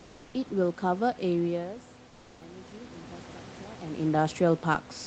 it will cover areas like energy infrastructure and industrial parks